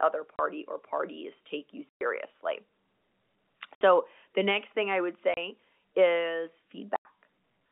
other party or parties take you seriously. So the next thing I would say is feedback.